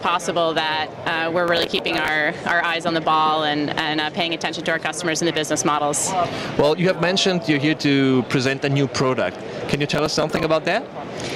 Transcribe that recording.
possible that uh, we're really keeping our, our eyes on the ball and, and uh, paying attention to our customers and the business models. Well, you have mentioned you're here to present a new product. Can you tell us something about that?